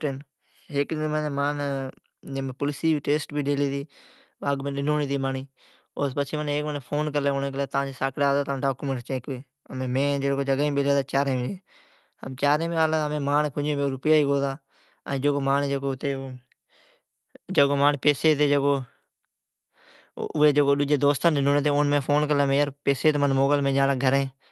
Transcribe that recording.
روٹین۔ ھیک دفعا مین پولیسی جی ٹیسٹ ڈیلی ھتی، منین فون آلی کہ ڈاکیومینٹ جمع کراڑین ھی۔ مانجی کھیسیم روپیا کونی ھتا ڈجی مانجی دوستان مین کیلی منین پیسی موکل مین جان لا گھرین۔